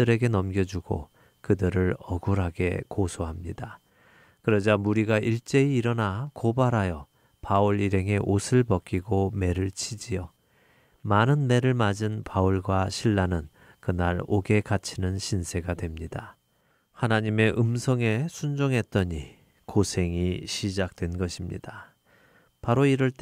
넘겨주고 그들을 억울하게 고소합니다. 그러자 무리가 일제히 일어나 고발하여 바울 일행의 옷을 벗기고 매를 치지요. 많은 매를 맞은 바울과 신라는 그날 옥에 갇히는 신세가 됩니다. 하나님의 음성에 순종했더니 고생이 시작된 것입니다. 바로 이럴